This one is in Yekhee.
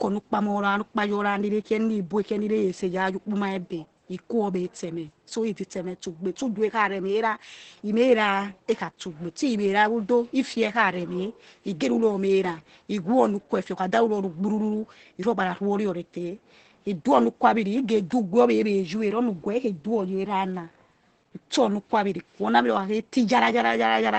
oni ukpi ora ni re̱ khie ra ri ibo khei ri re re se ya aji ukpuma be ikumu itsemeh he ze itsemeh tsu gbe tsu udo yom kha re̱ meh ra he meh ra nekha tsugbe ste mhe ra who udo ste ifio ikhare meh onu kuwefe ukha ruro ru gbururu he dui ori ukuwi aviri he̱ geh do uguwe we̱ we̱ your era oni uguwe he khe du or ye̱ ra̱